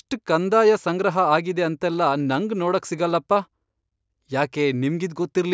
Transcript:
ಎಷ್ಟ್ ಕಂದಾಯ ಸಂಗ್ರಹ ಆಗಿದೆ ಅಂತೆಲ್ಲ ನಂಗ್ ನೋಡಕ್ ಸಿಗಲ್ಲಪ್ಪ, ಯಾಕೆ ನಿಮ್ಗಿದ್ ಗೊತ್ತಿರ್ಲಿಲ್ವಾ?!